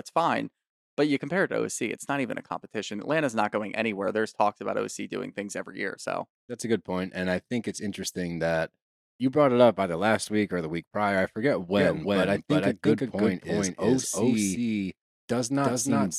fine, but you compare it to OC, it's not even a competition. Atlanta's not going anywhere. There's talks about OC doing things every year. So that's a good point. And I think it's interesting that you brought it up either last week or the week prior. I forget when, but I think a good point is OC does not seem